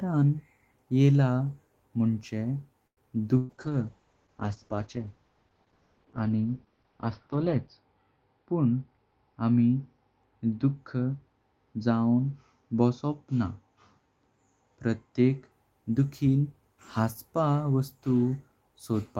येला मुण्चे दुःख आसपाचे आनी असतोलेंच पुन आम्ही दुःखी जाऊन। बसोप ना प्रत्येक दुःखिन हसपा वस्तु सोडपाचे।